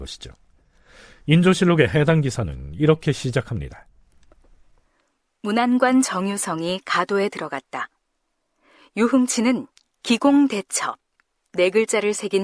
것이죠. 인조실록의 해당 기사는 이렇게 시작합니다. 문안관 정유성이 가도에 들어갔다. 유흥치는 기공대첩, 네 글자를 새긴